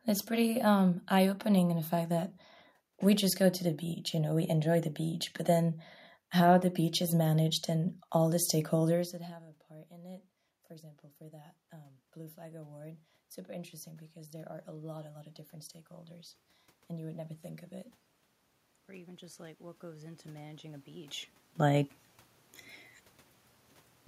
It's pretty um, eye opening in the fact that we just go to the beach, you know, we enjoy the beach, but then how the beach is managed and all the stakeholders that have a part in it. For example, for that um, Blue Flag Award, super interesting because there are a lot, a lot of different stakeholders, and you would never think of it. Or even just like what goes into managing a beach, like